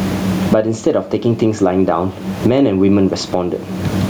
but instead of taking things lying down men and women responded